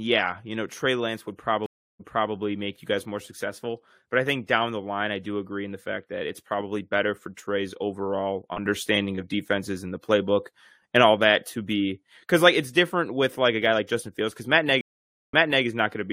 yeah, you know, Trey Lance would probably make you guys more successful. But I think down the line, I do agree in the fact that it's probably better for Trey's overall understanding of defenses and the playbook and all that to be because like it's different with like a guy like Justin Fields because Matt Nagy is not going to be